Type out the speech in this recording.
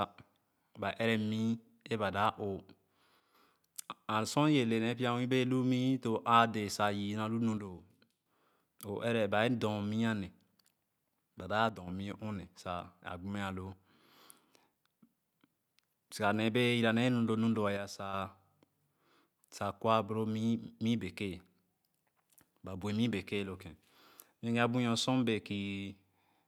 ba ɛrɛ mìì ee ba dap ooh sor ìwɛɛ le nee pya nwìì bee lu mìì lu aa dɛɛ sa yìì kèn alu nu-lõõ o ɛrɛ ba dormìì ane ba dap dormìì o ɔn-ne sa a gbormɛ aloo sìga nee bee yìra nee lo nu-lõõ sa kwa baloo nwì mìì-bekee ba buì mìì-bekee lokèn nyìgì bunɔ̃ɔ̃ sor mbee kìì